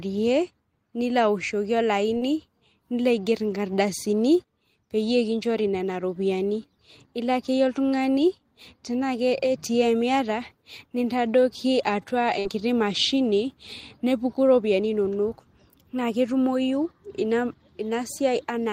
airorie nilo aoshoki olaini, nilo aiger inkardasini peyie kinchori nena ropiyiani ilo akeyie oltungani tenaa ke ATM iyata nintadoiki atua enkiti mashni, nepuku iropiyiani, inonok naa ketumoyu Ina siai anaa